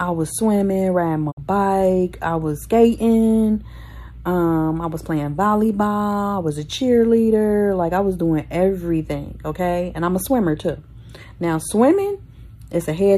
I was swimming, riding my bike, I was skating, um, I was playing volleyball. I was a cheerleader. Like I was doing everything. Okay. And I'm a swimmer too. Now swimming is a head